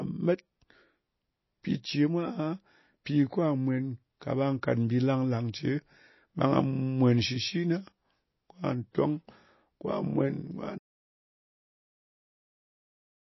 met pi ce mwa aha, pi kwa mwen, ka ɓa kàt mbi lang-lang ce, ɓe nga mwèn shɨ shina, kwa tong, kwa mwen kwa